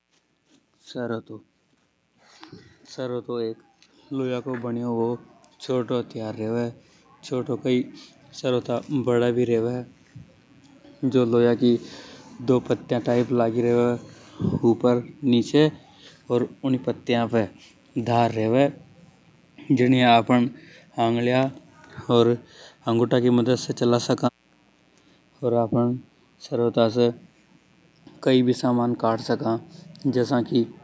सरोतो, सरोतो एक लो या को बनियों एक चोटों हथियार रेवे। छोटा कई सरोता बड़ा भी रेवे, जीमे लोया को दो पत्तियां टाइप लागी रेवे। ऊपर जीनिये आफ़न अंगुलियों ओर अंगूठा को मदद से चला सका। अर आफ़न सरोता की मदद से कई भी सामान काट सका ,जसा की